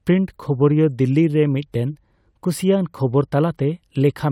print ᱠᱷᱚᱵᱚᱨᱤᱭᱟᱹ ᱫᱤᱞᱞᱤ ᱨᱮ ᱢᱤᱫᱴᱮᱱ ᱠᱩᱥᱤᱭᱟᱱ ᱠᱷᱚᱵᱚᱨ ᱛᱟᱞᱟᱛᱮ ᱞᱮᱠᱷᱟ